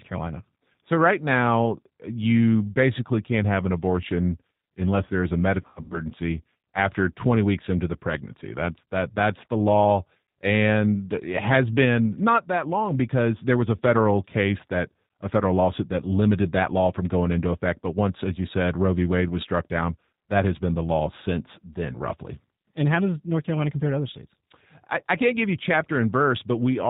Carolina? So right now, you basically can't have an abortion unless there is a medical emergency after 20 weeks into the pregnancy. That's that that's the law and it has been not that long because there was a federal case that a federal lawsuit that limited that law from going into effect, but once as you said Roe v. Wade was struck down, that has been the law since then roughly. And how does North Carolina compare to other states? I, I can't give you chapter and verse, but we